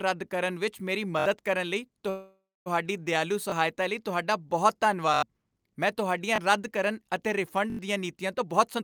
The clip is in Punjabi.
ਰੱਦ ਕਰਨ ਵਿੱਚ ਮੇਰੀ ਮਦਦ ਕਰਨ ਲਈ ਤੁਹਾਡੀ ਦਿਆਲੂ ਸਹਾਇਤਾ ਲਈ ਤੁਹਾਡਾ ਬਹੁਤ ਧੰਨਵਾਦ, ਮੈਂ ਤੁਹਾਡੀਆਂ ਰੱਦ ਕਰਨ ਅਤੇ ਰਿਫੰਡ ਦੀਆਂ ਨੀਤੀਆਂ ਤੋਂ ਬਹੁਤ